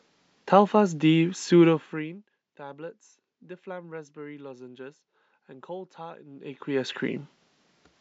Telfast D Pseudoephrine Tablets Difflam Raspberry Lozenges and Coal Tar in Aqueous Cream